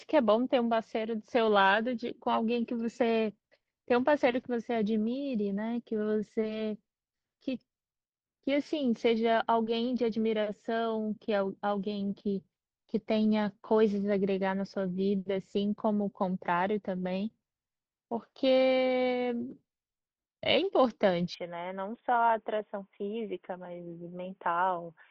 que é bom ter um parceiro do seu lado, de, com alguém que você ter um parceiro que você admire, né? Que você que, que assim seja alguém de admiração, que é al- alguém que que tenha coisas a agregar na sua vida, assim como o contrário também, porque é importante, né? Não só a atração física, mas mental,